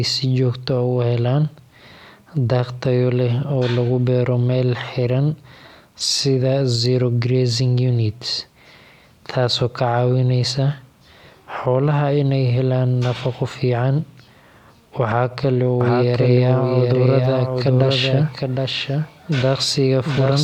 si joogto ah u helaan daaq tayo leh oo lagu beero meel xiran sida zero grazing units, taasoo ka caawinaysa xoolaha inay helaan nafaqo fiican. Waxa kale oo uu yareeyaa cudurrada ka dhasha daaqsiga furan,